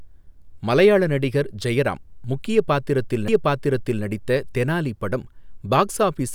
மலையாள நடிகர் ஜெயராம் முக்கியப் பாத்திரத்தில் நடித்த 'தெனாலி' படம், பாக்ஸ் ஆபீஸில்